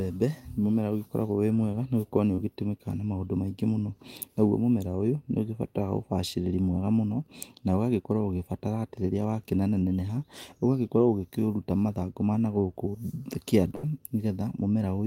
mbembe nĩ mũmera ũgĩkoragwo wĩ mwega nĩ gũkorwa niĩutũmĩkaga naũo mũmera ũrĩ bata wa ũgacĩrĩri mwega mũno na ũgakũra ũgĩbataraga atĩ rĩrĩa wakĩneneheha ũgikũra ũkĩrutaga mathangũ ma nagũkũ kĩanda nĩgetha mũmera ũyũ